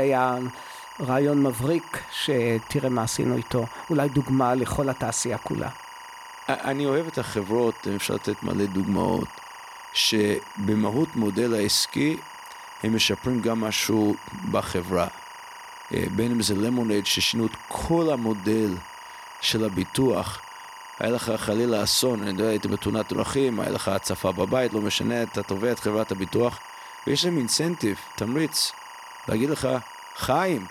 היה רעיון מבריק, שתראה מה עשינו איתו. אולי דוגמה לכל התעשייה כולה. אני אוהב את החברות, אפשר לתת מלא דוגמאות, שבמהות מודל העסקי, הם משפרים גם משהו בחברה. אה, בין אם זה למונד, ששינו את כל המודל של הביטוח, היה לך חלילה אסון, אני יודע, היית בתאונת דרכים, היה לך הצפה בבית, לא משנה, אתה תובע את חברת הביטוח, ויש להם אינסנטיב, תמריץ, להגיד לך, חיים,